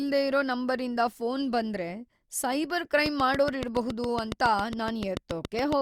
ಇರೋ ನಂಬರಿಂದ ಫೋನ್‌ ಬಂದ್ರೆ ಸೈಬರ್ ಕ್ರೈಂ ಮಾಡೋರಿರ್ಬಹುದು ಅಂತ ನಾನ್‌ ಎತ್ತೋಕೇ